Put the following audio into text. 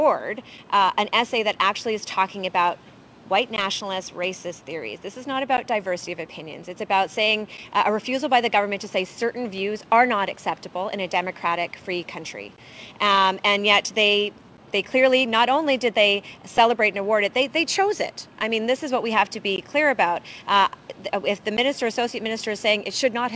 award uh, an essay that actually is talking about white nationalist racist theories. This is not about diversity of opinions. It's about saying uh, a refusal by the government to say certain views are not acceptable in a democratic free country. Um, and yet they they clearly not only did they celebrate and award it, they, they chose it. I mean, this is what we have to be clear about. Uh, if the minister, associate minister, is saying it should not